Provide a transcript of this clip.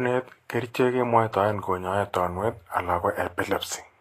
kercheek kemwaitoen konyoe tonuet alako epilepsy